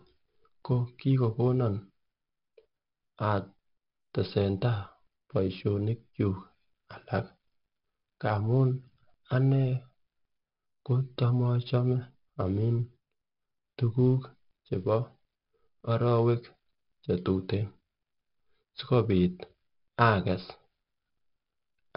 ko kikokonon atesentai boishonik kuk alak amun anee kotam ochome amin tukuk chebo orowek chetuten sikopit ages